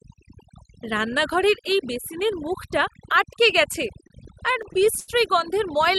রান্নাঘরের এই বেসিনের মুখটা আটকে গেছে আর বিশ্রী গন্ধের ময়লা